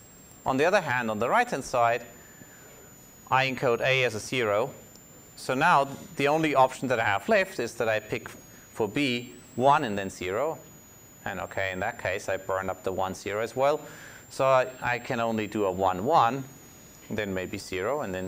On the other hand, on the right-hand side, I encode A as a 0. So now the only option that I have left is that I pick for B 1 and then 0. And OK, in that case, I burn up the one zero as well. So I, I can only do a 1, 1, then maybe 0, and then